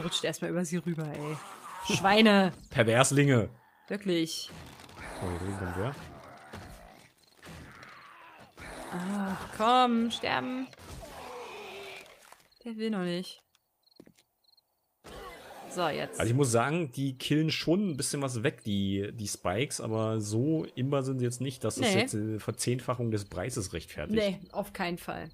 rutscht erstmal über sie rüber, ey. Schweine! Perverslinge! Wirklich. Oh, hier drüben wer. Ach, komm, sterben. Der will noch nicht. So, jetzt. Also ich muss sagen, die killen schon ein bisschen was weg, die, die Spikes, aber so immer sind sie jetzt nicht, dass nee. das jetzt eine äh, Verzehnfachung des Preises rechtfertigt. Nee, auf keinen Fall.